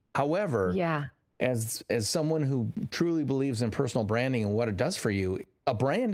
However, yeah. as, as someone who truly believes in personal branding and what it does for you, a brand